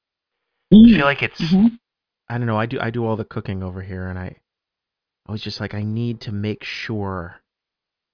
I mm. feel like it's mm-hmm. I don't know, I do I do all the cooking over here and I I was just like I need to make sure